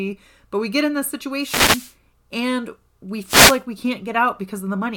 be, but we get in this situation and we feel like we can't get out because of the money.